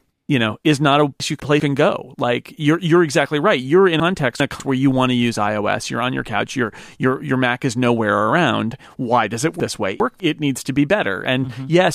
you know, is not a place you can go. Like you're you're exactly right. You're in a context where you want to use iOS. You're on your couch. Your your your Mac is nowhere around. Why does it work this way? It needs to be better. And mm-hmm. yes,